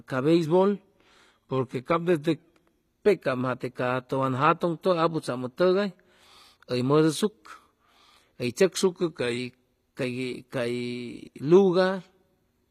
ca beisbol porque cap desde pecam jate ca tʉwan jatʉŋ tʉgay aputzamʉ tʉgay hoy mʉdʉsucpa hʉy tzʉcsucʉ cay cay cay lugar